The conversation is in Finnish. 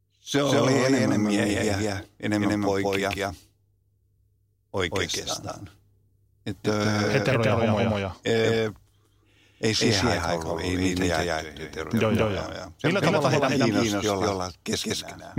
se oli enemmän miehiä, enemmän poikia oikeastaan. Että, Heteroja, homoja? Ei, ei siihen aikaan ollut, ei niitä jaettuja heteroja, joo, homoja. Joo. Millä tavalla heidän... Kiinnosti olla keskenään.